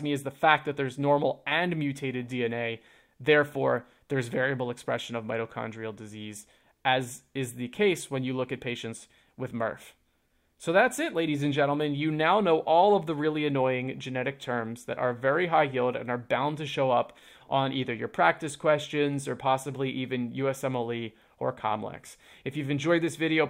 is the fact that there's normal and mutated DNA. Therefore, there's variable expression of mitochondrial disease, as is the case when you look at patients with MERRF. So that's it, ladies and gentlemen. You now know all of the really annoying genetic terms that are very high yield and are bound to show up on either your practice questions or possibly even USMLE or Comlex. If you've enjoyed this video,